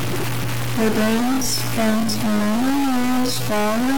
Bodine spent many years